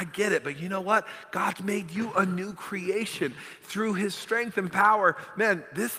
get it, but you know what? God's made you a new creation through his strength and power. Man, this